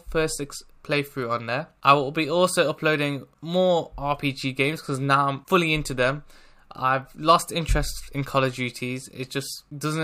first playthrough on there. I will be also uploading more RPG games because now I'm fully into them. I've lost interest in Call of Duties. It just doesn't